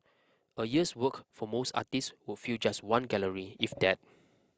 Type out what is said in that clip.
a year's work for most artists would fill just one gallery if that